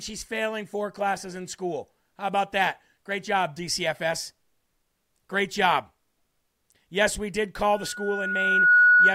she's failing four classes in school. How about that? Great job, DCFS. Great job. Yes, we did call the school in Maine